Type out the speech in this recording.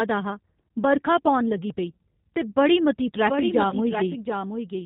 दा हा, बरखा पौन लगी पेई ते बड़ी मती ट्रैफिक जाम होई गेई।